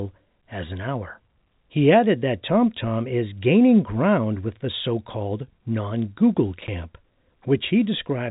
as an hour. He added that TomTom is gaining ground with the so called non Google camp which he described